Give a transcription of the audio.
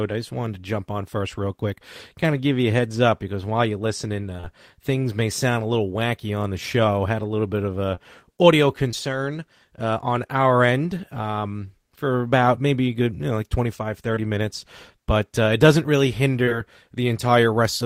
I just wanted to jump on first, real quick, kind of give you a heads up because while you're listening, uh, things may sound a little wacky on the show. Had a little bit of a audio concern uh, on our end. Um, for about maybe a good you know, like 25 30 minutes but uh, it doesn't really hinder the entire rest of